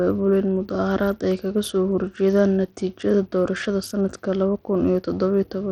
abaabuleen mudaaharaad ay kaga soo horjeedaan natiijada doorashada sanadka laba kun iyo todoba iyo